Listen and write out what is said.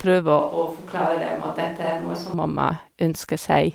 prøve å forklare dem at dette er noe som mamma ønsker seg